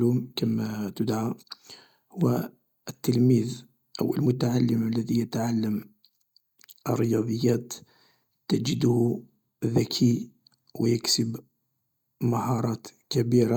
كما تدعى، و التلميذ أو المتعلم الذي يتعلم الرياضيات تجده ذكي و يكسب مهارات كبيرة